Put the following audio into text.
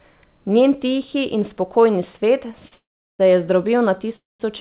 Njen tihi in spokojni svet se je zdrobil na tisoče